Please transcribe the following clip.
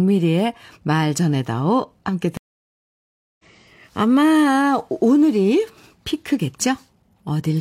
장미리의 말 전해다오 함께 아마 오늘이 피크겠죠? 어딜